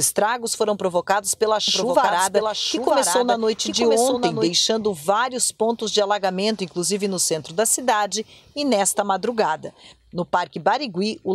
estragos foram provocados pela chuvarada que começou na noite de ontem, deixando vários pontos de alagamento, inclusive no centro da cidade, e nesta madrugada. No Parque Barigui, o